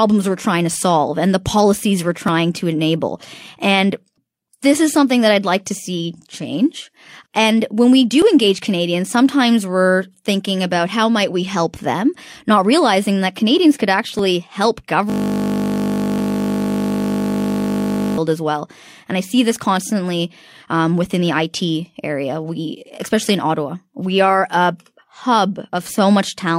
problems we're trying to solve and the policies we're trying to enable. And this is something that I'd like to see change. And when we do engage Canadians, sometimes we're thinking about how might we help them, not realizing that Canadians could actually help government field as well. And I see this constantly um, within the IT area, we especially in Ottawa. We are a hub of so much